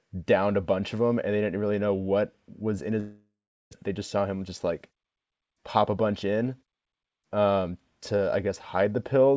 downed a bunch of them, and they didn't really know what was in his but they just saw him just like pop a bunch in um, to, I guess, hide the pills